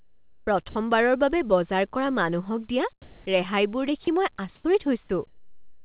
প্ৰথমবাৰৰ বাবে বজাৰ কৰা মানুহক দিয়া ৰেহাইবোৰ দেখি মই আচৰিত হৈছোঁ।